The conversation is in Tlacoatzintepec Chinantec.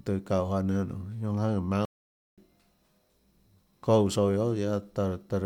tøhê çuahå jáhã nonê iã jonã laùhå jønè maønhå çouã tsouã guiohà guiaâ taãtaã